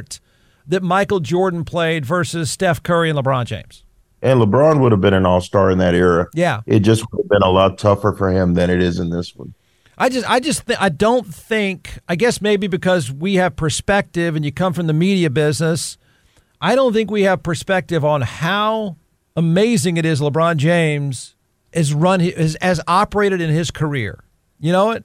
that michael jordan played versus steph curry and lebron james and lebron would have been an all-star in that era yeah it just would have been a lot tougher for him than it is in this one i just i just th- i don't think i guess maybe because we have perspective and you come from the media business i don't think we have perspective on how amazing it is lebron james has run has as operated in his career. You know it.